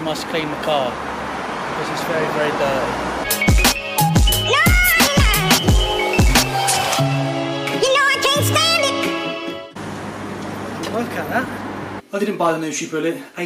must clean the car because it's very, very dirty. Look at that. I didn't buy the new Nutri Bullet,